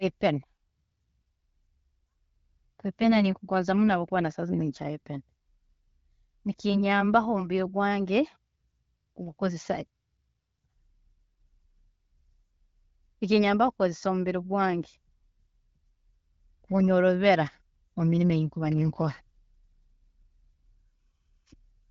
Kwepena, kwepena ninkugonza muno habwokuba nasaaha zinu ninkyayepena, nikinyambaho omubiri gwange, nikinyambaho kukozesa omubiri gwange kunyorobera mumirimo eyi nkuba ninkora.